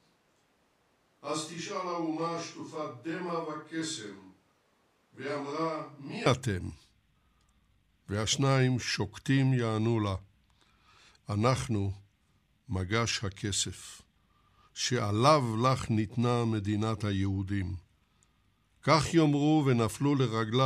אז תשאל האומה שטופת דמע וקסם, ואמרה, מי אתם? והשניים שוקטים יענו לה, אנחנו מגש הכסף. שעליו לך ניתנה מדינת היהודים. כך יאמרו ונפלו לרגלה